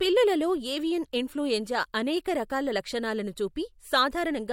పిల్లలలో avian influenza అనేక రకాల లక్షణాలను చూపి, సాధారణంగా